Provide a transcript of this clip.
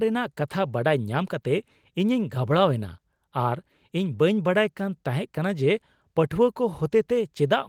ᱨᱮᱱᱟᱜ ᱠᱟᱛᱷᱟ ᱵᱟᱰᱟᱭ ᱧᱟᱢ ᱠᱟᱛᱮ ᱤᱧᱤᱧ ᱜᱷᱟᱵᱲᱟᱣ ᱮᱱᱟ ᱟᱨ ᱤᱧ ᱵᱟᱹᱧ ᱵᱟᱰᱟᱭ ᱠᱟᱱ ᱛᱟᱸᱦᱮᱜ ᱠᱟᱱᱟ ᱡᱮ ᱯᱟᱹᱴᱷᱩᱣᱟᱹ ᱠᱚ ᱦᱚᱛᱮᱛᱮ ᱪᱮᱫᱟᱜ